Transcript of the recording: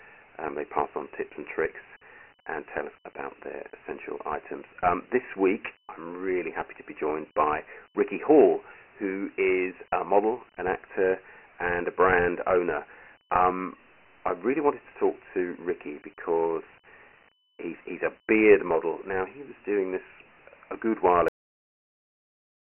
Um, they pass on tips and tricks and tell us about their essential items. Um, this week, I'm really happy to be joined by Ricki Hall, who is a model, an actor, and a brand owner. Um, I really wanted to talk to Ricki because he's he's a beard model. Now he was doing this a good while